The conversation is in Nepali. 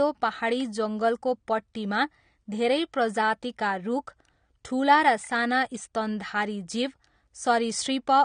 पाहाडी जङ्गलको पट्टीमा धेरै प्रजातिका रुख, ठुला र साना स्तनधारी जीव, सरीसृप